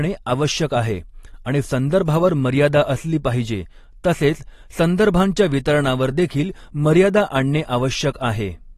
आवश्यक आहे आणि संदर्भावर मर्यादा असली पाहिजे तसेच संदर्भांच्या वितरणावर देखील मर्यादा आणणे आवश्यक आहे.